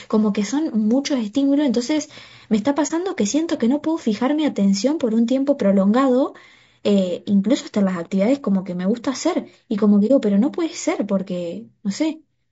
como que son muchos estímulos, entonces me está pasando que siento que no puedo fijar mi atención por un tiempo prolongado, eh, incluso hasta en las actividades como que me gusta hacer, y como que digo, pero no puede ser porque, no sé,